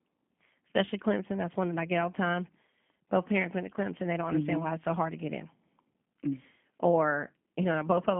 especially Clemson. That's one that I get all the time. Both parents went to Clemson. They don't understand mm-hmm. why it's so hard to get in. Mm. Or, you know, both of